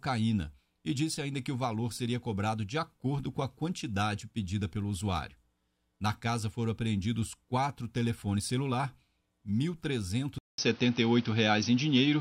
cocaína e disse ainda que o valor seria cobrado de acordo com a quantidade pedida pelo usuário. Na casa foram apreendidos quatro telefones celular, R$ 1.378 em dinheiro,